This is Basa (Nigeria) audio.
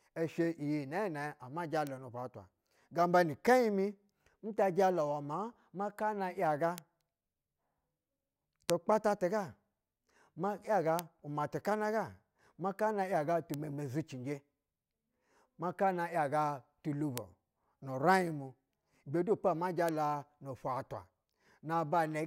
ishɛ iyi nɛɛ ama jala nofwo atwa. Gamba ni kɛnyi nii nta jala wɛ maa ma kana ijaga tukpata tiga, ma yaga kmatikana ga, ma kana yaga timeme zucinje, makana yaga tulubo nu raiɧ mu ibɛ dupo ama. Jala nofwo atwa. Na ba inɛgɛ